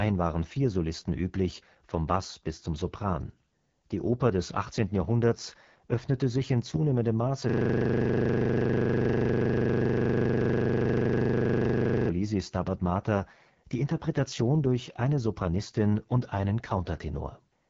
dahin waren vier Solisten üblich, vom Bass bis zum Sopran. Die Oper des 18. Jahrhunderts öffnete sich in zunehmendem Maße Pergolisis Stabat Mater die Interpretation durch eine Sopranistin und einen Countertenor.